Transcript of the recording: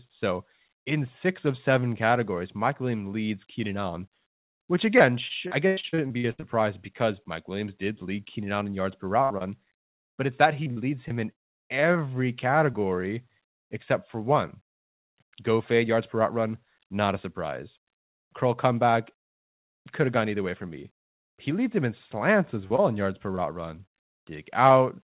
So in six of seven categories, Mike Williams leads Keenan Allen which again, sh- I guess shouldn't be a surprise because Mike Williams did lead Keenan Allen in yards per route run, but it's that he leads him in every category except for one. Go fade yards per route run, not a surprise. Curl comeback could have gone either way for me. He leads him in slants as well in yards per route run, dig out,